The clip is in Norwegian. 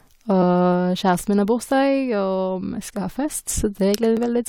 Og kjæresten min har bursdag og vi skal ha fest, så dét gleder jeg meg veldig